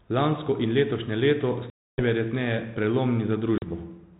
Lansko in letošnje leto najverjetneje prelomni za družbo?